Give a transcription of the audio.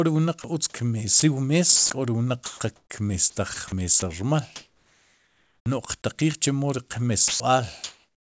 ri wnaq utz kmesik wu mees k'o ri wnaq qa kmeestaj wu mees rmal, no'j qtaqiij chemo ri qmeesb'al